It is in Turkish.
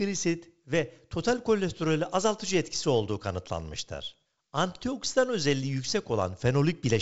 trigliserit ve total kolesterolü azaltıcı etkisi olduğu kanıtlanmıştır. Antioksidan özelliği yüksek olan fenolik